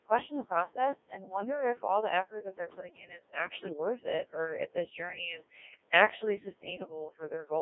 question the process and wonder if all the effort that they're putting in is actually worth it or if this journey is actually sustainable for their